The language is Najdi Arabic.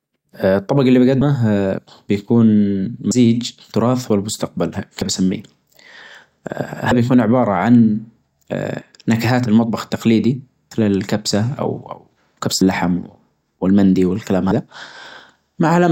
الطبج اللي بجدمه بيكون مزيج التراث و لمستقبلها كذا بسميه هذا بيكون عبارة عن نكهات المطبخ التقليدي مثلاً الكبسة او او كبسة اللحم والمندي والكلام هذا مع